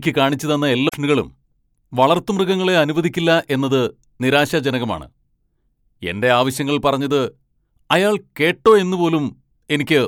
കാണിച്ചുതന്ന എല്ലാ ഓപ്ഷനുകളും വളർത്തുമൃഗങ്ങളെ അനുവദിക്കില്ല എന്നത് നിരാശാജനകമാണ്. എന്റെ ആവശ്യങ്ങൾ പറഞ്ഞത് അയാൾ കേട്ടോ എന്ന് പോലും എനിക്ക്